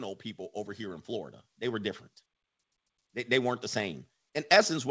people over here in Florida. They were different. They, they weren't the same. In essence,